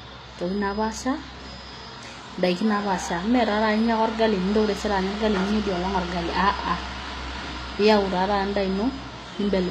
indaiki naapasha metatoi inya taata orgali nintoki taisere anya orgali aa ahh inyiangu tadoi endaa ino